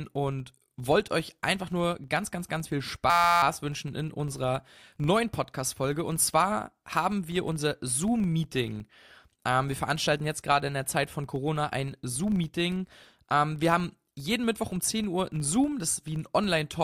und wollt euch einfach nur ganz, ganz, ganz viel Spaß wünschen in unserer neuen Podcast-Folge. Und zwar haben wir unser Zoom-Meeting. Ähm, wir veranstalten jetzt gerade in der Zeit von Corona ein Zoom-Meeting. Ähm, wir haben jeden Mittwoch um 10 Uhr ein Zoom. Das ist wie ein Online-Talk,